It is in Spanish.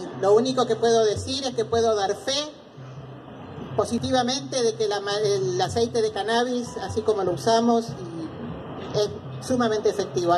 lo único que puedo decir es que puedo dar fe positivamente de que el aceite de cannabis, así como lo usamos, es sumamente efectivo. A